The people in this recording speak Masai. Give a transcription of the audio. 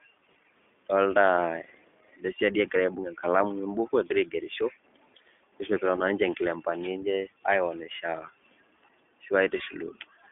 Adolta ene siadi egira aibung' enkalamu we mbuku egira aigerisho nishopito naa nje inkilempani enye aionyesha arashu aitishilu